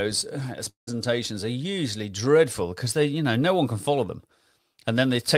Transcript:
uh, as presentations are usually dreadful because they, you know, no one can follow them. And then the